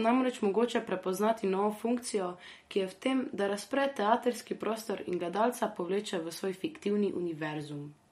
namreč mogoče prepoznati novo funkcijo, ki je v tem, da razpre teatrski prostor in gledalca povleče v svoj fiktivni univerzum.